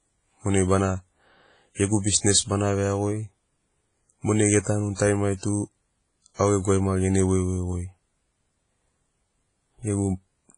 Monai ḡegu bisines bana veiaḡoi, monai ḡetanuni tarimari tu auḡegu aim o ḡenevoivoiḡoi. Ḡegu